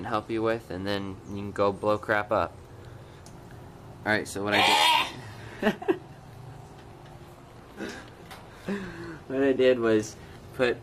help you with, and then you can go blow crap up. Alright, so what I did... what I did was put